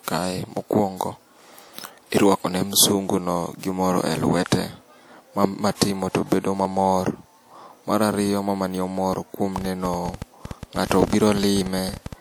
kae mokwongo, irwako ne msunguno gimoro e lwete matimo to bedo mamor. Marariyo, mamani omor kuom neno ng'ato obiro lime